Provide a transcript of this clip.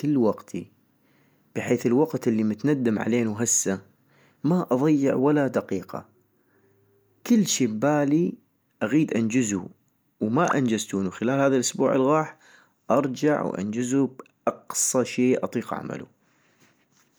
كل وقتي - بحيث الوقت الي متندم علينو هسه ما اضيع ولا دقيقة، كلشي ابالي اغيد انجزو وما انجزتونو خلال هذا الاسبوع الغاح ارجع وانجزو باقصى شي اطيق اعملو